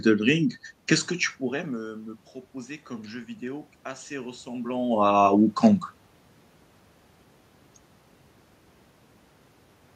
Elden Ring, qu'est-ce que tu pourrais me, me proposer comme jeu vidéo assez ressemblant à Wukong?